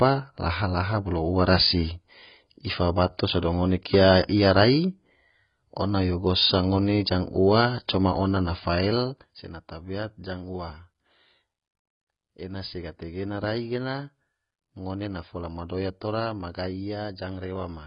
laha laha bolo ua rasi ifa bato sado ngone kia iya rai ona yo gosa ngone jang ua coma ona fael se ona na tabeat jang ua ene se gategena rai gena ngone na fola madoya magai iya jang rewa